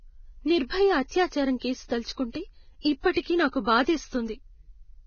నిర్భయ అత్యాచారం కేసు తలచుకుంటే ఇప్పటికీ నాకు బాధేస్తుంది.